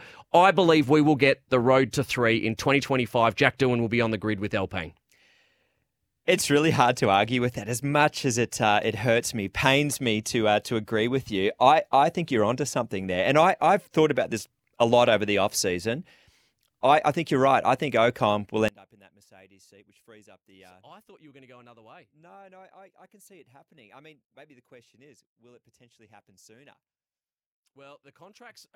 I believe we will get the road to three in 2025. Jack Doohan will be on the grid with Alpine. It's really hard to argue with that. As much as it uh, it hurts me, pains me to uh, to agree with you. I, I think you're onto something there, and I I've thought about this a lot over the off season. I, I think you're right. I think Ocon will end up in that Mercedes seat, which frees up the. Uh... So I thought you were going to go another way. No, no, I, I can see it happening. I mean, maybe the question is, will it potentially happen sooner? Well, the contracts